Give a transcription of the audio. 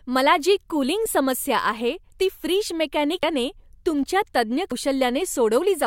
मला जी कूलिंग समस्या आहे, ती फ्रीज मेकॅनिक नात्याने तुमच्या तज्ज्ञ कौशल्याने सोडवली